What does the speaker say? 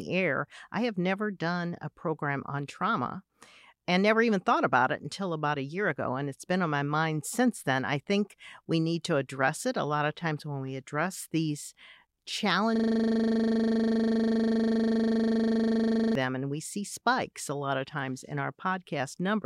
the air i have never done a program on trauma and never even thought about it until about a year ago. And it's been on my mind since then. I think we need to address it. A lot of times when we address these challenges them. And we see spikes a lot of times in our podcast numbers